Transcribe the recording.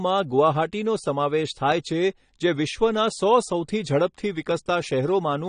ગુવાહાટીનો સમાવેશ થાય છે, જે વિશ્વના સો સૌથી ઝડપથી વિકસતા શહેરોમાંનું